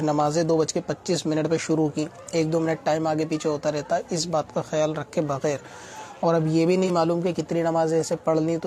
नमाज़ें दो बज के पच्चीस मिनट पर शुरू की एक दो मिनट टाइम आगे पीछे होता रहता है इस बात का ख्याल रखे बग़ैर और अब ये भी नहीं मालूम कि कितनी नमाज़ें ऐसे पढ़ ली